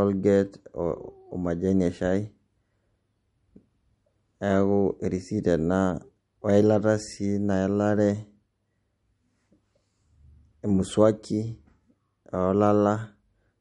Colgate omajani eshai, neeku erisit ena, weilata si naelare, emusuaki olala,